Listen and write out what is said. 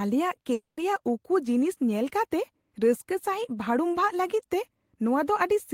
ᱟᱞᱮᱭᱟᱜ ᱠᱮᱠ ᱨᱮᱭᱟᱜ ᱩᱠᱩ ᱡᱤᱱᱤᱥ ᱧᱮᱞ ᱠᱟᱛᱮ ᱨᱟᱹᱥᱠᱟᱹ ᱥᱟᱹᱦᱤᱡ ᱵᱷᱟᱹᱲᱩᱢᱵᱷᱟᱜᱚᱜ ᱞᱟᱹᱜᱤᱫᱛᱮ, ᱱᱚᱶᱟ ᱫᱚ ᱟᱹᱰᱤ